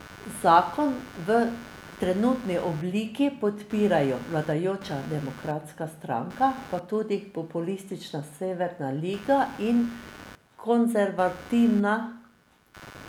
Zakon v trenutni obliki podpirajo vladajoča Demokratska stranka pa tudi populistična Severna liga in konservativna